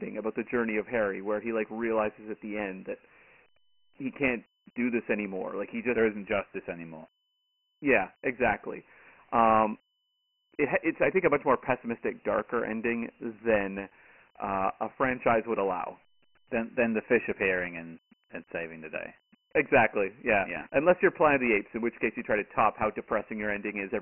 about the journey of Harry, where he like realizes at the end that he can't do this anymore. Like he just there isn't justice anymore. Yeah, exactly. Um, it, it's I think a much more pessimistic, darker ending than uh, a franchise would allow. Than than the fish appearing and and saving the day. Exactly. Yeah. Yeah. Unless you're Planet of the Apes, in which case you try to top how depressing your ending is